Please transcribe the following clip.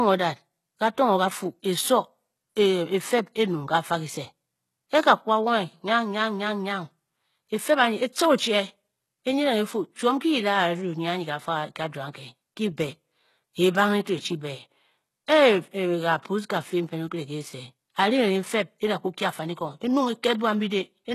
o dat, ka tongh o kafu efeb e-nyung ke kafa kese. e ka kwu ka a a-wonge nyiang nyiang nyiang, efeb anyi e tca oche e nyidding e fu chiom nki ki da ru nyi anyi kafa kaju anke kii- be, e e banghe to o e chi be. e e kaapus ka fe mpen okire kese. a ri erenghe efeb e da kwu kyi afanikong, e nyung e ked buan bide, e